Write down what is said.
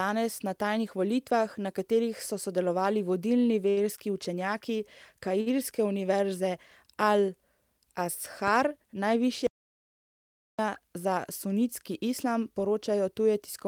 danes na tajnih volitvah, na katerih so sodelovali vodilni verski učenjaki kairske univerze Al Azhar, najvišjega za sunitski islam, poročajo tuje